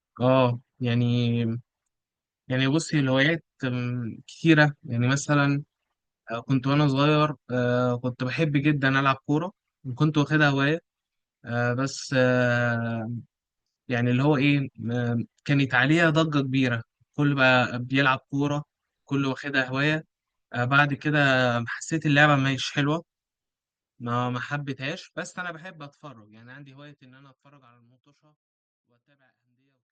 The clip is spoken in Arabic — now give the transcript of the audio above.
اه يعني يعني بصي الهوايات أم، كتيرة يعني مثلا آه، كنت وانا صغير آه، كنت بحب جدا ألعب كورة وكنت واخدها هواية آه، بس آه، يعني اللي هو ايه آم، كانت عليها ضجة كبيرة كل بقى بيلعب كورة كل واخدها هواية آه، بعد كده حسيت اللعبة مش حلوة ما ما حبيتهاش بس انا بحب اتفرج يعني عندي هوايه ان انا اتفرج على المطوشه واتابع انديه